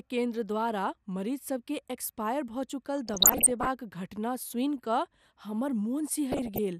केन्द्र द्वारा मरीजसभकेँ एक्सपायर भऽ चुकल दवाइ देबाक घटना सुनि कऽ हमर मन सिहरि गेल।